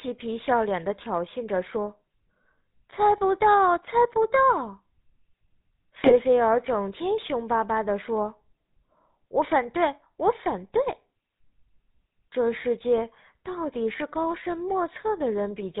嬉皮笑脸的挑衅着说：“猜不到，猜不到。”菲菲儿整天凶巴巴的说。我反对，我反对。这世界到底是高深莫测的人比